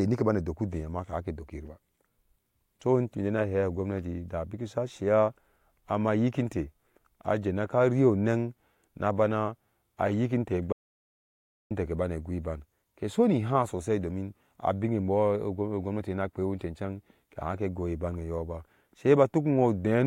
nike bane doku ude amma hake doki yir ba so intɛɛ icɛna he a gounati da biki sa sɛa amma yiki ntɛ ajena ka ri ineng na bana ayiki ntɛ igbam ntɛke bana gui iban, kɛ soni haa sosai domin abin eyɔɔ ugounai hina kpewi ntɛ incheng ihaki goi ibange eyɔɔ ba sei ba tukinwoɔ u de